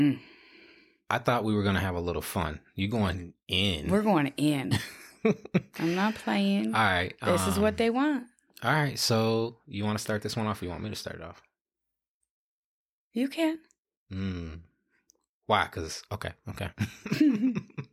Mm. I thought we were going to have a little fun. You going in? We're going in. I'm not playing. All right. This um, is what um, they want. All right. So you want to start this one off? Or you want me to start it off? You can. Mm. Why? Because okay, okay.